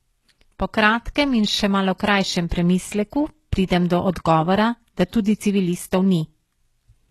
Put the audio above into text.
Po kratkem in še malo krajšem premisleku pridem do odgovora, da tudi civilistov ni.